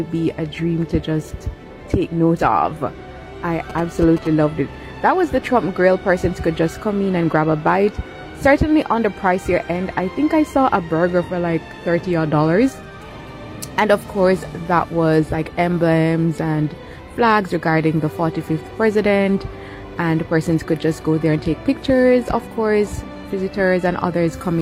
be a dream to just take note of i absolutely loved it that was the trump grill persons could just come in and grab a bite certainly on the pricier end i think i saw a burger for like 30 odd dollars and of course, that was like emblems and flags regarding the 45th president. And persons could just go there and take pictures, of course, visitors and others coming